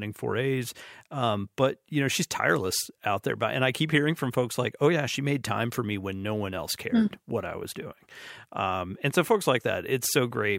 4As, um, but you know, she's tireless out there. By, and I keep hearing from folks like, "Oh yeah, she made time for me when no one else cared mm-hmm. what I was doing," um, and so folks like that. It's so great